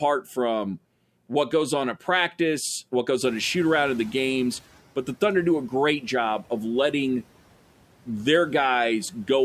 apart from what goes on at practice, what goes on a shoot around in the games. But the Thunder do a great job of letting their guys go